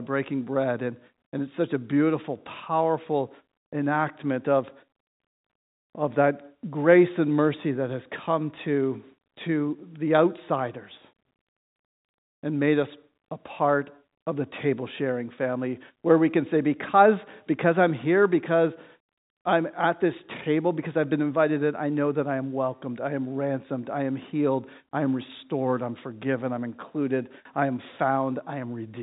breaking bread. And and it's such a beautiful, powerful enactment of, of that grace and mercy that has come to, to the outsiders and made us a part of the table sharing family where we can say because because i'm here because i'm at this table because i've been invited in i know that i am welcomed i am ransomed i am healed i am restored i'm forgiven i'm included i am found i am redeemed